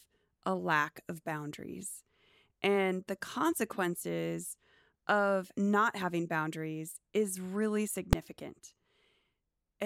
a lack of boundaries. And the consequences of not having boundaries is really significant